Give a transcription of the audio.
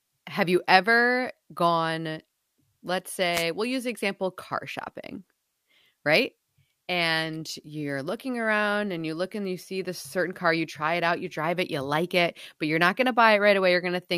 Have you ever gone, let's say, we'll use example car shopping, right? and you're looking around and you look and you see this certain car, you try it out, you drive it, you like it, but you're not going to buy it right away. You're going to think